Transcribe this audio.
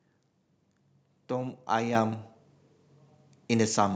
ayam in the summer